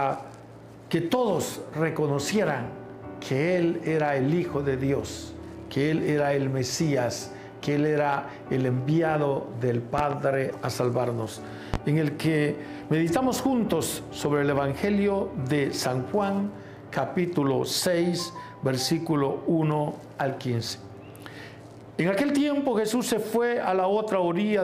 que todos reconocieran que Él era el Hijo de Dios, que Él era el Mesías, que Él era el enviado del Padre a salvarnos, en el que meditamos juntos sobre el Evangelio de San Juan, capítulo 6, versículo 1 al 15. En aquel tiempo Jesús se fue a la otra orilla